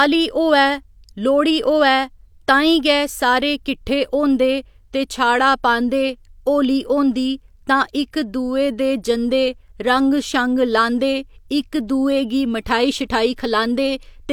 देआली होऐ लोह्ड़ी होऐ ताहीं गै सारे किट्ठे होंदे ते छाड़ा पांदे होली होंदी तां इक्क दूऐ दे जंदे रंग छंग लांदे इक्क दूऐ गी मठाई शठाई खलांदे